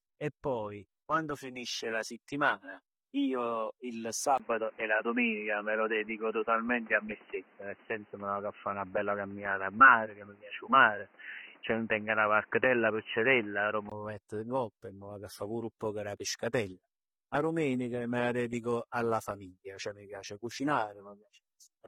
e poi quando finisce la settimana, io il sabato e la domenica me lo dedico totalmente a me stesso, nel senso me ne vag 'a fa 'na bella camminata al mare ch' m' piace 'o mare. Teng 'na varchetella piccirell, arò m' mett ngopp e m' vag 'a fa pur 'o poc dà pescatella. 'A dummenic mi dedico alla famiglia, cioè m' piace cucinare, m' piace un